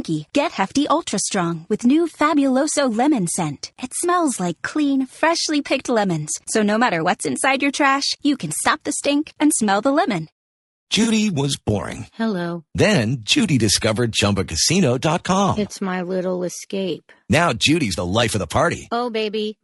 stinky, get Hefty Ultra Strong with new Fabuloso Lemon Scent. It smells like clean, freshly picked lemons, so no matter what's inside your trash, you can stop the stink and smell the lemon. Judy was boring. Hello. Then Judy discovered chumbacasino.com. It's my little escape. Now Judy's the life of the party. Oh, baby,